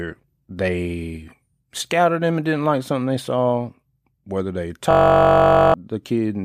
they scouted him and didn't like something they saw whether they talked about the kid